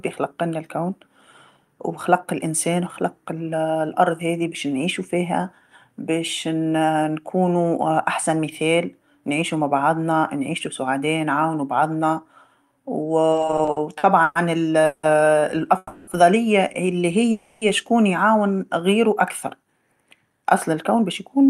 خلقلنا الكون، وخلق الإنسان وخلق ال- الأرض هادي باش نعيشو فيها، باش ن- نكونو أحسن مثال، نعيشو مع بعضنا نعيشو سعداء نعاونو بعضنا، و- وطبعا ال-الأفضليه اللي هي شكون يعاون غيرو أكثر، أصل الكون باش يكون